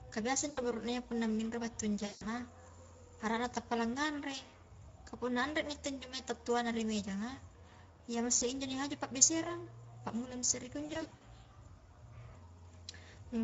Kah biasa burunea punna minroi battu njama, arana tappa la nganre, kah punna anre naitte injo mai ta tuana ri mejanga, iyamisse injo nihaju pabeserang, pammulami isse ri kunjo,